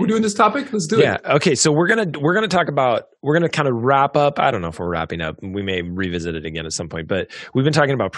we're doing this topic. Let's do yeah. it. Yeah. Okay. So we're gonna we're gonna talk about we're gonna kind of wrap up. I don't know if we're wrapping up. We may revisit it again at some point, but we've been talking about